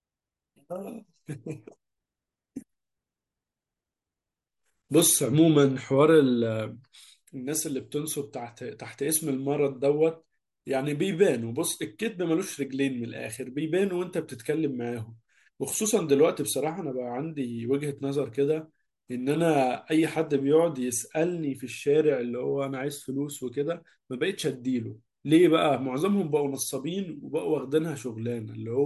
آه. بص عموما حوار ال الناس اللي بتنسب تحت تحت اسم المرض دوت يعني بيبانوا بص الكذب ملوش رجلين من الآخر بيبانوا وانت بتتكلم معاهم وخصوصا دلوقتي بصراحة انا بقى عندي وجهة نظر كده ان انا اي حد بيقعد يسألني في الشارع اللي هو انا عايز فلوس وكده ما بقتش اديله ليه بقى معظمهم بقوا نصابين وبقوا واخدينها شغلانة اللي